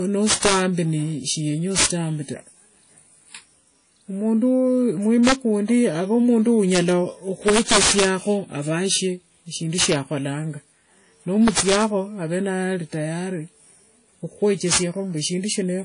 nosuta ambii, nisiyenya osute ambi ata. Mundu, omwima kundi, ave mundu unyala khwechesiakho avashie shindu shiakholanga. Nomuthiakho, ave nali tayari okhuechesiakho mbu shindi shino